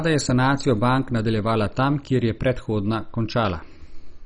je sanacijo bank nadaljevala tam, kjer je predhodna končala.